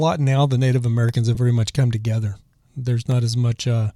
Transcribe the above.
lot now. The Native Americans have very much come together. There's not as much, uh,